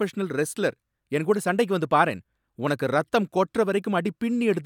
Professional wrestler. என்கூட சண்டைக்கு வந்து பாரேன், உனக்கு ரத்தம் கொட்ற வரைக்கும் அடி பின்னி